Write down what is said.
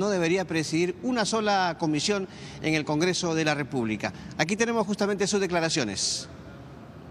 no debería presidir una sola comisión en el Congreso de la República. Aquí tenemos justamente sus declaraciones.